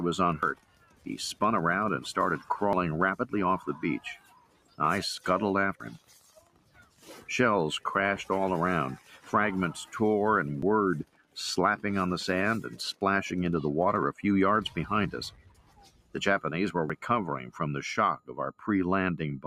was unhurt, he spun around and started crawling rapidly off the beach. I scuttled after him. Shells crashed all around. Fragments tore and whirred, slapping on the sand and splashing into the water a few yards behind us. The Japanese were recovering from the shock of our pre landing